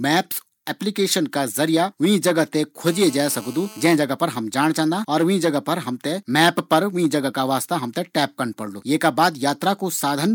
Maps application का जरिया वीं जगह थें खोजे जै सकदू जै जगह पर हम जाण चांदा। और वीं जगह का वास्ता मैप पर हम थें टैप करन पड़लू। विका बाद यात्रा कू साधन